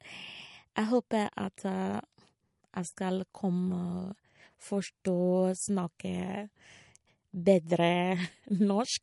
Jeg håper at jeg skal komme forstå, snakke bedre norsk,